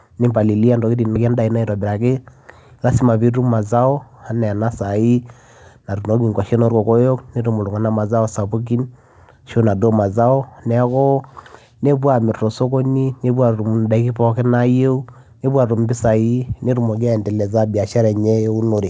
nim palilia ntokitin endaa ino aitobiraki lazima piitum mazao enaa ena saai natuunoki nkwashen orkokoyo netum iltung'anak mazao sapukin ashu naduo mazao. Neeku nepuo aamir to sokoni, nepuo aatum ndaikin pookin naayeu, nepuo atum mpisai nitumoki ai endeleza biashara enye eunore.